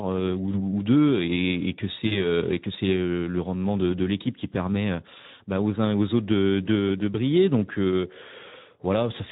ou, deux et, que c'est et que c'est le rendement de, l'équipe qui permet bah, aux uns et aux autres de, briller. Donc voilà, ça